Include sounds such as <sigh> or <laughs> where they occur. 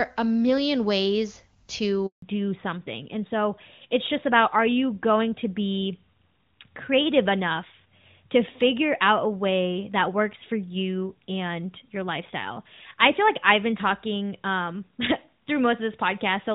a million ways to do something. And so it's just about are you going to be creative enough to figure out a way that works for you and your lifestyle? I feel like I've been talking um, <laughs> through most of this podcast. So,